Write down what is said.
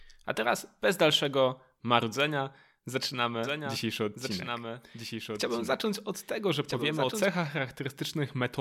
A teraz bez dalszego marudzenia zaczynamy dzisiejszy odcinek. Chciałbym zacząć od tego, że powiemy o cechach charakterystycznych metody